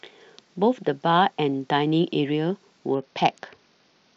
both the bar and dining areas were packed